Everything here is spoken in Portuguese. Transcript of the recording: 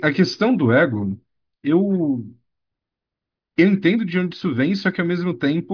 a questão do ego, eu eu entendo de onde isso vem, só que ao mesmo tempo